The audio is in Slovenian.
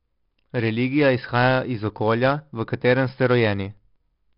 Religija izhaja iz okolja, v katerem ste rojeni.